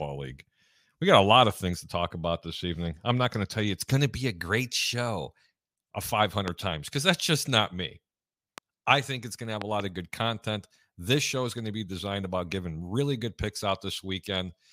League. We got a lot of things to talk about this evening. I'm not going to tell you it's going to be a great show a 500 times because that's just not me. I think it's going to have a lot of good content. This show is going to be designed about giving really good picks out this weekend.